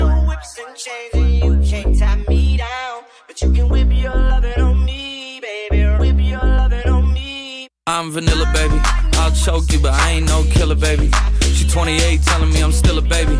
no whips and chains, and you can't tie me down, but you can whip your lovin' on me, baby. Whip your lovin' on me. I'm vanilla, baby. I'll choke you, but I ain't no killer, baby. She 28, telling me I'm still a baby.